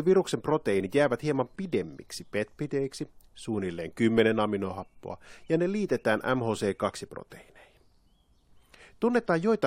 viruksen proteiinit jäävät hieman pidemmiksi petpideiksi, suunnilleen 10 aminohappoa, ja ne liitetään MHC2-proteiineihin. Tunnetaan joitain